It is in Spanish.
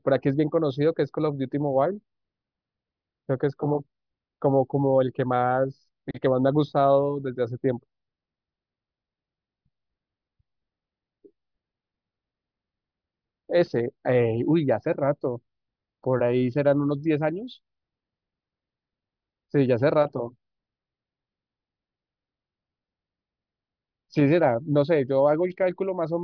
por aquí es bien conocido, que es Call of Duty Mobile. Creo que es como, como, como el que más, el que más me ha gustado desde hace tiempo. Ese, eh, uy, ya hace rato. Por ahí serán unos 10 años. Sí, ya hace rato. Sí, será. No sé, yo hago el cálculo más o